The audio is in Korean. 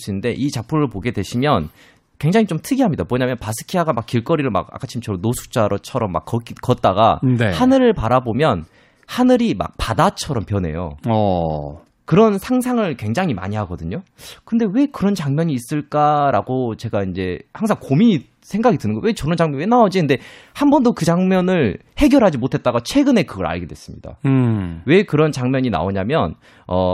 수 있는데 이 작품을 보게 되시면 굉장히 좀 특이합니다. 뭐냐면 바스키아가 막 길거리를 막 아까처럼 노숙자처럼 막 걷기, 걷다가 네. 하늘을 바라보면 하늘이 막 바다처럼 변해요. 어. 그런 상상을 굉장히 많이 하거든요. 근데 왜 그런 장면이 있을까라고 제가 이제 항상 고민이 생각이 드는 거예요. 왜 저런 장면 왜 나오지? 근데 한 번도 그 장면을 해결하지 못했다가 최근에 그걸 알게 됐습니다. 음. 왜 그런 장면이 나오냐면 어